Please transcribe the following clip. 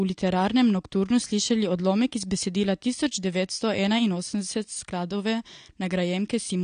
v Literarnem nokturnu slišali odlomek iz besedila Tisoč devetsto enainosemdeset skladove nagrajenke